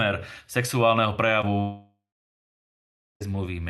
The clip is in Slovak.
sexuálneho prejavu zmluvy